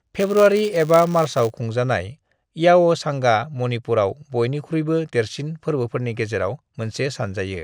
"February एबा मार्चआव खुंजानाय, याओसांगा मणिपुराव बयनिख्रुयबो देरसिन फोर्बोफोरनि गेजेराव मोनसे सानजायो।"